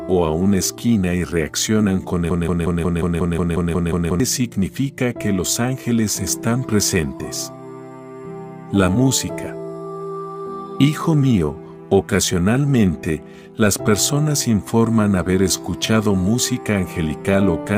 o a una esquina y reaccionan con significa que los ángeles están presentes. La música. Hijo mío, ocasionalmente, las personas informan haber escuchado música angelical o